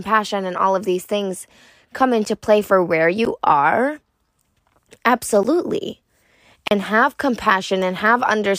compassion and all of these things come into play for where you are, absolutely. And have compassion and have